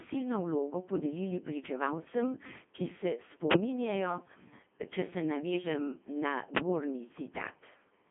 nosilno vlogo podelili pričevalcem, ki se spominjajo, če se navežem na gornji citat?